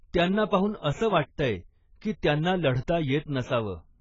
त्यांना पाहून असं वाटतंय की त्यांना लढता येत नसावं.